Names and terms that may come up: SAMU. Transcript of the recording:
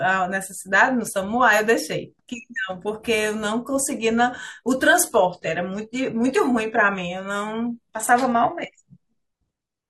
ah, nessa cidade, no SAMU, aí eu deixei. Que não, porque eu não conseguia, não- o transporte era muito, di- muito ruim para mim, eu não passava mal